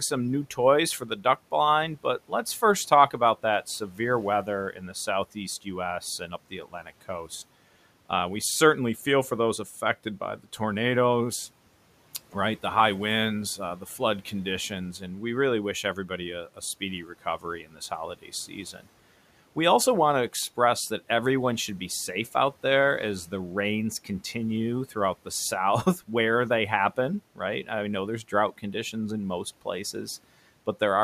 some new toys for the duck blind, but let's first talk about that severe weather in the southeast U.S. and up the Atlantic coast. Uh, we certainly feel for those affected by the tornadoes, right? The high winds, uh, the flood conditions, and we really wish everybody a, a speedy recovery in this holiday season. We also want to express that everyone should be safe out there as the rains continue throughout the South where they happen, right? I know there's drought conditions in most places, but there are